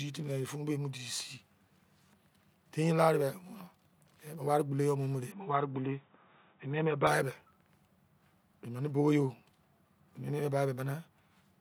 be emi eyimose fesin dau fe eyi o, yin konu pouokubo fun bolou ba emi eyi mose ekpo eni are nana ani-okulobe gare gamu bibi are-bo sai. A mu amaa la, tubon ma dau